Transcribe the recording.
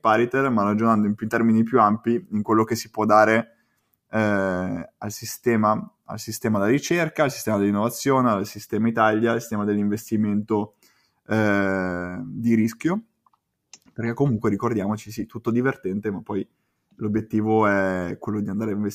Pariter, ma ragionando in più termini più ampi in quello che si può dare eh, al, sistema, al sistema della ricerca, al sistema dell'innovazione, al sistema Italia, al sistema dell'investimento eh, di rischio perché comunque ricordiamoci, sì, tutto divertente, ma poi l'obiettivo è quello di andare a